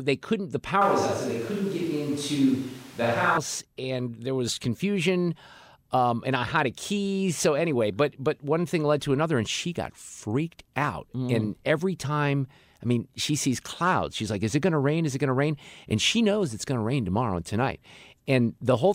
they couldn't. The power was out, so they couldn't get into the house, and there was confusion. Um, and I had a key. So anyway, but but one thing led to another, and she got freaked out. Mm. And every time, I mean, she sees clouds. She's like, "Is it going to rain? Is it going to rain?" And she knows it's going to rain tomorrow and tonight. And the whole